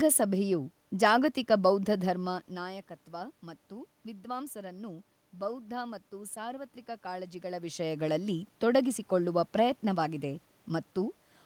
ಶೃಂಗಸಭೆಯು ಜಾಗತಿಕ ಬೌದ್ಧ ಧರ್ಮ ನಾಯಕತ್ವ ಮತ್ತು ವಿದ್ವಾಂಸರನ್ನು ಬೌದ್ಧ ಮತ್ತು ಸಾರ್ವತ್ರಿಕ ಕಾಳಜಿಗಳ ವಿಷಯಗಳಲ್ಲಿ ತೊಡಗಿಸಿಕೊಳ್ಳುವ ಪ್ರಯತ್ನವಾಗಿದೆ ಮತ್ತು